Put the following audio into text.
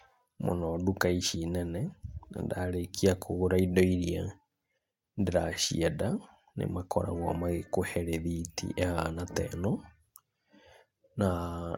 mũno nduka ici nene, na ndarĩkia kũgũra indo iria ndĩracienda, nĩ makoragwo magĩkũhe rĩthiti ĩhana ta ĩno, na